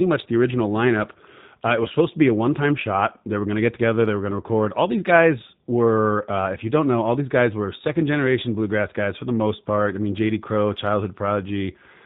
much the original lineup. Uh, it was supposed to be a one-time shot. They were going to get together. They were going to record. All these guys were, uh, if you don't know, all these guys were second-generation bluegrass guys for the most part. I mean, J.D. Crowe, childhood prodigy.